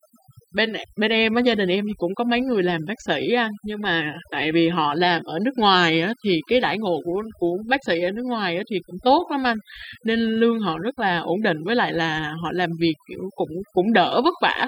bên bên em á gia đình em thì cũng có mấy người làm bác sĩ anh nhưng mà tại vì họ làm ở nước ngoài á thì cái đãi ngộ của của bác sĩ ở nước ngoài á thì cũng tốt lắm anh nên lương họ rất là ổn định với lại là họ làm việc kiểu cũng cũng đỡ vất vả